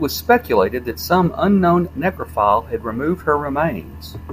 was speculated that some unknown necrophile had removed her remains.